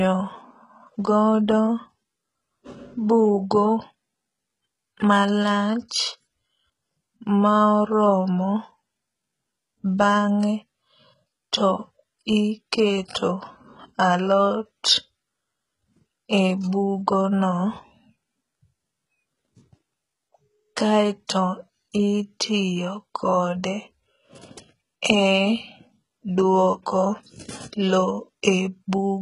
kodo bugo malach ma oromo bang'e to iketo alot e bugo no kaeto itiyo kode e duoko lo e bugo.